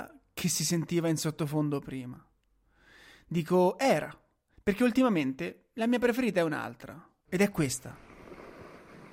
che si sentiva in sottofondo prima. Dico era, perché ultimamente la mia preferita è un'altra, ed è questa.